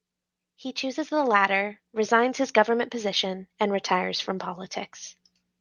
He chooses the latter, resigns his government position and retires from politics.